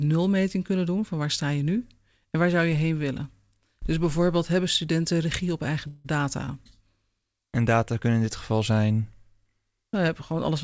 nulmeting kunnen doen van waar sta je nu en waar zou je heen willen. Dus bijvoorbeeld hebben studenten regie op eigen data. En data kunnen in dit geval zijn? We nou, hebben gewoon alles